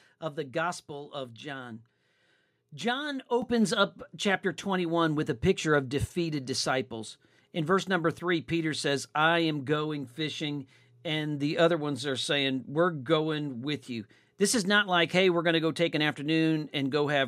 of the Gospel of John. John opens up chapter 21 with a picture of defeated disciples. In verse number 3, Peter says, I am going fishing, and the other ones are saying, We're going with you. This is not like, hey, we're going to go take an afternoon and go have